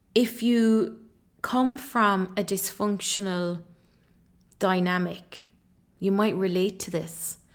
if you come from a dysfunctional dynamic you might relate to this